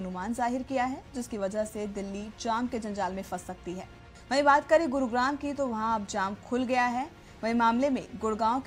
अनुमान जाहिर किया है जिसकी वजह से दिल्ली जाम के जंजाल में फंस सकती है वहीं बात करें गुरुग्राम की तो वहां अब जाम खुल गया है वहीं मामले में गुड़गांव